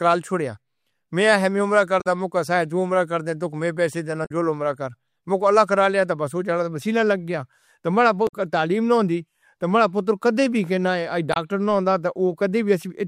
کرال چھوڑا میں اے۔ میں عمر کر مکھ صاحب عمر کر دے۔ تو میں پیسے دینا جھول عمر کر مکھ اللہ کر لیا تو بس او چڑھ تو مسئلہ لگ گیا تو ہماری تعلیم نہ ہندی تو ہمارا پتر کدی وی دے ناں ڈاکٹر نہ ہندا تو او کدی وی ایسی